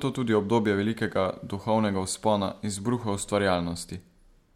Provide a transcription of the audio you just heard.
to tudi obdobje velikega duhovnega vzpona, izbruha ustvarjalnosti.